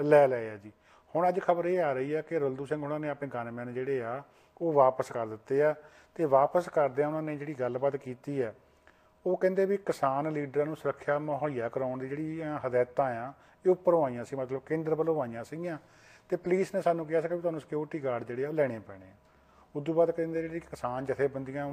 ਲੈ ਲਏ ਆ ਜੀ ਹੁਣ ਅੱਜ ਖਬਰ ਇਹ ਆ ਰਹੀ ਆ ਕਿ ਰਲਦੂ ਸਿੰਘ ਉਹਨਾਂ ਨੇ ਆਪਣੇ ਗਨਮੈਨ ਜਿਹੜੇ ਆ ਉਹ ਵਾਪਸ ਕਰ ਦਿੱਤੇ ਆ ਤੇ ਵਾਪਸ ਕਰਦਿਆਂ ਉਹਨਾਂ ਨੇ ਜਿਹੜੀ ਗੱਲਬਾਤ ਕੀਤੀ ਆ ਉਹ ਕਹਿੰਦੇ ਵੀ ਕਿਸਾਨ ਲੀਡਰਾਂ ਨੂੰ ਸੁਰੱਖਿਆ ਮੁਹੱਈਆ ਕਰਾਉਣ ਦੀ ਜਿਹੜੀ ਹਦਾਇਤਾਂ ਆ ਇਹ ਉੱਪਰ ਆਈਆਂ ਸੀ ਮਤਲਬ ਕੇਂਦਰ ਵੱਲੋਂ ਆਈਆਂ ਸੀਗੀਆਂ ਤੇ ਪੁਲਿਸ ਨੇ ਸਾਨੂੰ ਕਿਹਾ ਸੀ ਕਿ ਤੁਹਾਨੂੰ ਸਿਕਿਉਰਿਟੀ ਗਾਰਡ ਜਿਹੜੇ ਆ ਲੈਣੇ ਪੈਣੇ ਆ ਉਸ ਤੋਂ ਬਾਅਦ ਕਹਿੰਦੇ ਜਿਹੜੀ ਕਿਸਾਨ ਜਥੇਬੰਦੀਆਂ ਉਹਨਾਂ